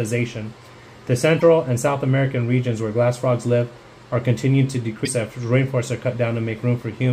The central and South American regions where glass frogs live are continuing to decrease after rainforests are cut down to make room for human